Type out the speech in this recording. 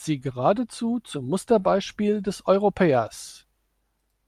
Sie geradezu zum Musterbeispiel des Europäers.